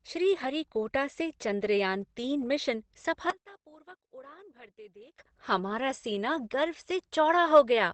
श्रीहरिकोटा से चंद्रयान तीन मिशन सफलता पूर्वक उड़ान भरते देख हमारा सीना गर्व से चौड़ा हो गया।